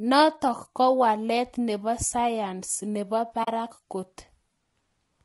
Notok ko waleet neboo sayans neboo paraak koot